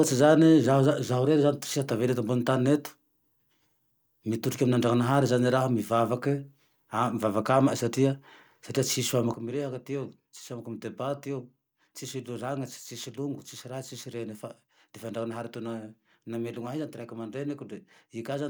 ohatsy zane zaho rry zane ty sisane tavela ambony tane eto mitodiky ame Andriananahary zane raho mivavake, mivavaky ame satria, satria tsy misy afaky mireheky ty eo, tsy misy afake manao debà ty eo, tsisy olo irana, tsisy longo, tsisy ra, tsisy reny, defa Ndranahary namelony ahy io zane ty ray aman-dreniko, i ka zane